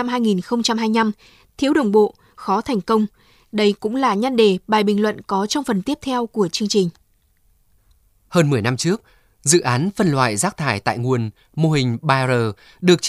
2025, thiếu đồng bộ, khó thành công. Đây cũng là nhan đề bài bình luận có trong phần tiếp theo của chương trình. Hơn 10 năm trước, dự án phân loại rác thải tại nguồn mô hình 3 được